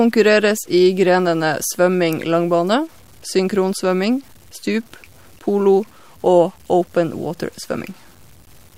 konkurreres i grenene svømming langbane, synkronsvømming, stup, polo og open water- svømming.